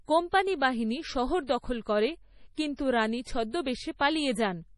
Company বাহিনী শহর দখল করে, কিন্তু রানী ছদ্মবেশে পালিয়ে যান।